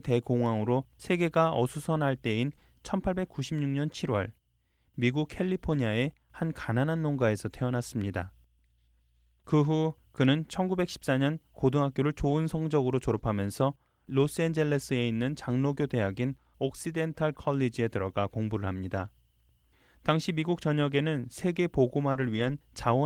대공황으로 세계가 어수선할 때인 1896년 7월 미국 캘리포니아의 한 가난한 농가에서 태어났습니다. 그후 그는 1914년 고등학교를 좋은 성적으로 졸업하면서 로스앤젤레스에 있는 장로교 대학인 옥시덴탈 컬리지에 들어가 공부를 합니다. 당시 미국 전역에는 세계 보고마를 위한